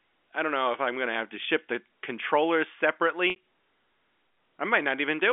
I don't know if I'm going to have to ship the controllers separately. I might not even do